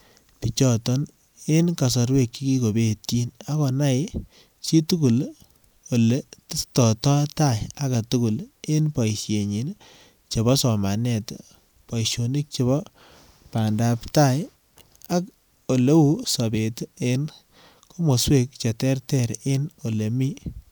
biichoton eng kasarwek che kikobetyin ak konai chitugul oletetoitoi ta agetugul en boisienyin chebo somanet. Boisionik chebo bandaab tai ak oleu sobeten komswek cheterter en olemi